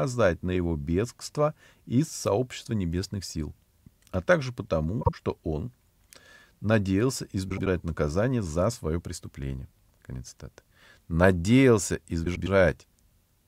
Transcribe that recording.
указать на его бедство из сообщества небесных сил, а также потому, что он — надеялся избежать наказания за свое преступление. Конец цитаты. Надеялся избежать